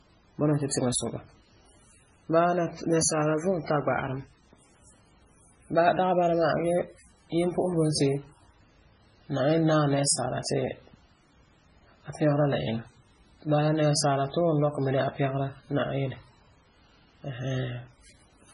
bɔna la tu tiŋasuka. Bala la nɛresaala vom tari gba'arɛ mɛ. Dagi bala ma'a gee Yimpu'usereba yeti Na'ayinɛ naam nɛresaala ti a pɛgera la eŋa. Bala la nɛresaala tuulum lɔkɔ de la pɛgera Na'ayinɛ ɛɛn hɛɛn.